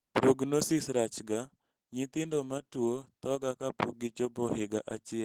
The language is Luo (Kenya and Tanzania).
prognosis rachga ,nyithindo matuwo thoga kapok gichopo higa achiel